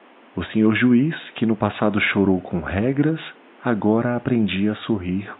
O senhor juiz, que no passado chorou com regras, agora aprendia a sorrir